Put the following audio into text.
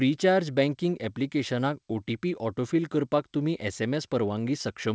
Freecharge banking ऍप्लिकेशनाक OTP autofill करपाक तुमी एसएमएस परवानगी सक्षम